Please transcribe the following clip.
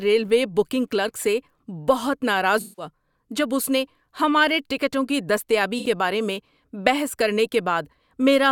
railway booking clerk سے بہت ناراض جب اس نے ہمارے ٹکٹوں کی دستیابی کے بارے میں بحث کرنے کے بعد میرا